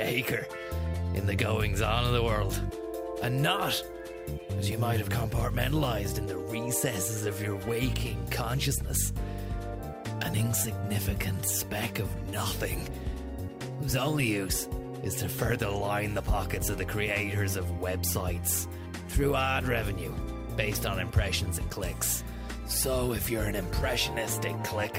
shaker in the goings on of the world, and not as you might have compartmentalized in the recesses of your waking consciousness. An insignificant speck of nothing, whose only use is to further line the pockets of the creators of websites through ad revenue based on impressions and clicks. So if you're an impressionistic clicker,